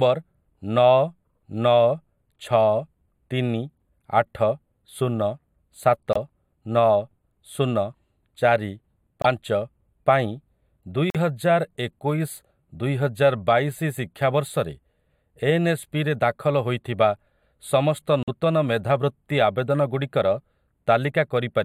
number ନଅ ନଅ ଛଅ ତିନି ଆଠ ଶୂନ ସାତ ନଅ ଶୂନ ଚାରି ପାଞ୍ଚ ପାଇଁ ଦୁଇ ହଜାର ଏକୋଇଶ ଦୁଇ ହଜାର ବାଇଶି ଶିକ୍ଷାବର୍ଷରେ ଏନ୍ ଏସ୍ ପି ରେ ଦାଖଲ ହୋଇଥିବା ସମସ୍ତ ନୂତନ ମେଧାବୃତ୍ତି ଆବେଦନ ଗୁଡ଼ିକର ତାଲିକା କରି